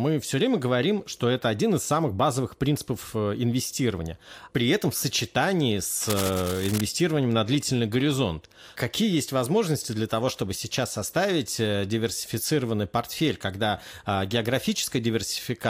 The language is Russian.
мы все время говорим, что это один из самых базовых принципов э, инвестирования. При этом в сочетании с э, инвестированием на длительный горизонт. Какие есть возможности для того, чтобы сейчас составить э, диверсифицированный портфель, когда географическая диверсификация,